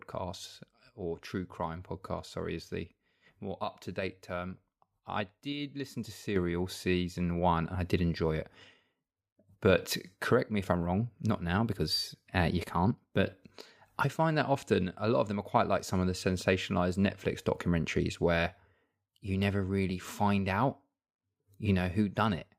podcasts or true crime podcasts, sorry, is the more up to date term. I did listen to Serial season one and I did enjoy it. But correct me if I'm wrong, not now because uh, you can't, but I find that often a lot of them are quite like some of the sensationalized Netflix documentaries where you never really find out, you know, who done it.